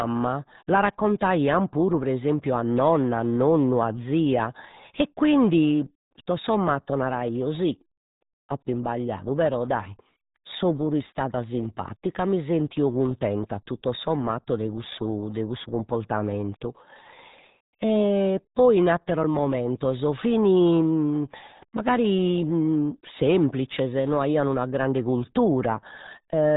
mamma la raccontaian puru pre esempiu a nonna, a nonnu, a zia, e quindi tutto sommato naraio si, ap'isbagliadu però dai so pur'istada simpatica, mi sentio cuntenta tutto sommato de cussu de cussu cumportamentu poi in atteros momentos fin mancari semplizes, no aian una grande coltura